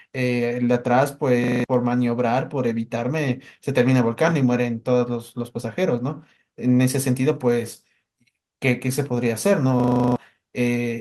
eh, el de atrás, pues por maniobrar, por evitarme, se termina volcando y mueren todos los, los pasajeros, ¿no? En ese sentido, pues ¿qué, qué se podría hacer, ¿no? O eh,